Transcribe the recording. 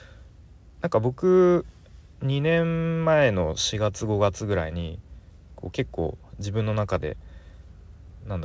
なんか僕2年前の4月5月ぐらいにこう結構自分の中でなん